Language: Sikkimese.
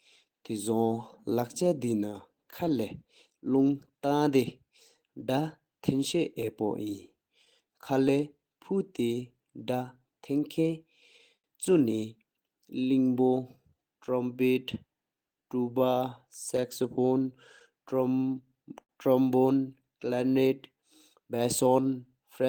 ཁ་ལས་ཕུའི་ད་ཐང་ཁ་ཆུ་མེ་ལིང་བུ། ཀྲེན་པེའི། ང་ཇིཿ་འོད།